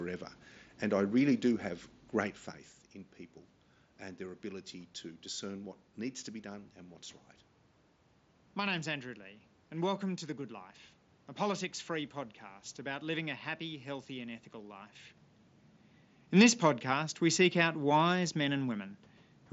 forever. And I really do have great faith in people and their ability to discern what needs to be done and what's right. My name's Andrew Leigh, and welcome to The Good Life, a politics free podcast about living a happy, healthy, and ethical life. In this podcast, we seek out wise men and women who